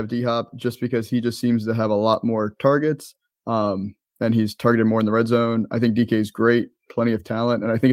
D Hop just because he just seems to have a lot more targets. Um, and he's targeted more in the red zone. I think DK is great, plenty of talent, and I think